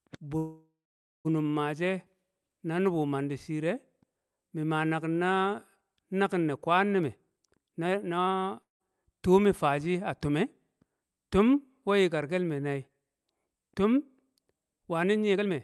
bunu̱m maa she̱ na nubu mandi̱ shiire̱, mi ma na kin na- naki̱n ne kwan ne̱ me na- na tuu mi faa shi a tume. tum we yikar kelme nai, tum wani nyiye kel me